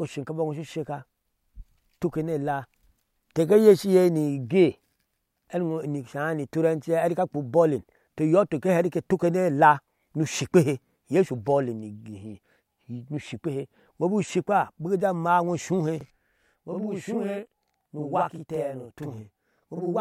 ushinkafahano eiŋo shu shekka utukke ni ela, inteke yeshiye ni igee ɛti shaha ni inturanci, ɛti ka kpea uboiling, tɔ iyɔɔ ituk ke hɛɛ efi shaha ni inturanci eti ka kpea uboiling, to iyoo ituk ke hɛɛ efi ke etukke ni ela ni ushikpihe, iyee shu uboiling ni ushikphe iŋo bik ushikpaa je amaa iyo ushuhe iŋo bik ushuhe ni uwak iteihanoi utuhe, iŋo bik uwak